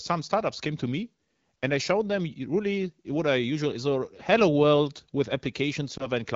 some startups came to me, and I showed them really what I usually is a hello world with application server and